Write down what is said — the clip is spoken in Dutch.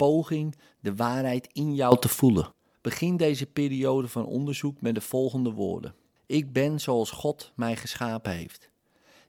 poging de waarheid in jou te voelen. Begin deze periode van onderzoek met de volgende woorden: Ik ben zoals God mij geschapen heeft.